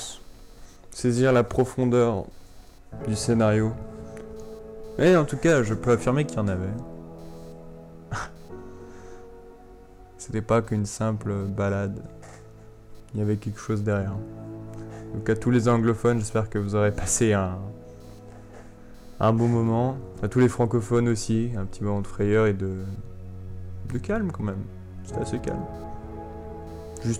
saisir la profondeur du scénario. Mais en tout cas, je peux affirmer qu'il y en avait. C'était pas qu'une simple balade. Il y avait quelque chose derrière. Donc à tous les anglophones, j'espère que vous aurez passé un, un bon moment. À tous les francophones aussi, un petit moment de frayeur et de, calme quand même. C'était assez calme. Juste